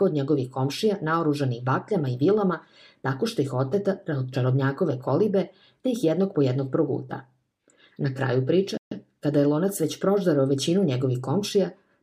od njegovih komšija naoružanih bakljama i vilama, tako što ih oteta čarobnjakove kolibe, te ih jednog po jednog proguta. Na kraju priče, kada je lonac već proždarao većinu njegovih komšija,